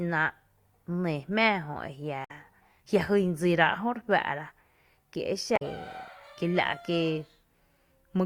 náá’ e jmⱥⱥ jö eajia’ jyn dsirá’ re juⱥⱥ’ra kí exa kiela’ kie (nosise) mý